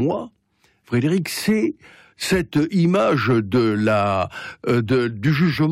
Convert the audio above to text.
moi, Frédéric, c'est cette image de la, euh, du jugement